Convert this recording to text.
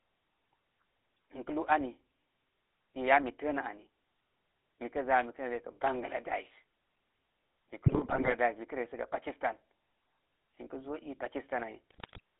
mikə lúú ani, ni yabə mi təə nə ani, mikə za mi kə re rekə bangladash. Mi kə lúú bangladash, mikəre resəgə pakistan. Mikə zo i pakistan ai.